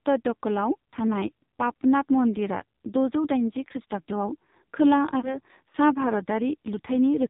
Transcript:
पट्टादकलाव थानाय पापनाथ मन्दिरआ द'जौ दाइनजि खृस्टाब्दआव खोला सा भारतारि लुथायनि